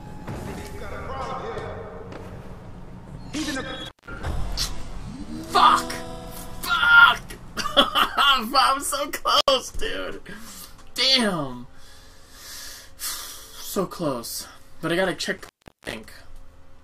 Even Fuck! Fuck! I'm so close, dude. Damn. So close. But I got a checkpoint, think.